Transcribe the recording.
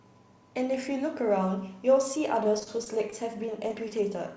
and if you look around you'll see others whose legs have been amputated